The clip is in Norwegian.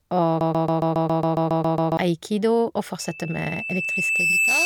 Og aikido og fortsette med elektriske gitar.